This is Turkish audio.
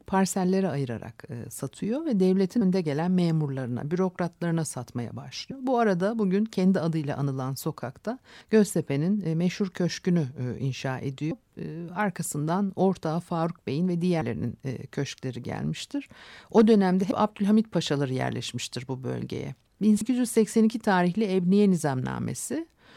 parsellere ayırarak e, satıyor ve devletin önde gelen memurlarına, bürokratlarına satmaya başlıyor. Bu arada bugün kendi adıyla anılan sokakta Göztepe'nin e, meşhur köşkünü e, inşa ediyor. E, arkasından ortağı Faruk Bey'in ve diğerlerinin e, köşkleri gelmiştir. O dönemde hep Abdülhamit Paşaları yerleşmiştir bu bölgeye. 1882 tarihli Ebniye Nizamnamesi